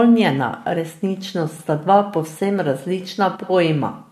dopolnjena resničnost sta dva povsem različna pojma.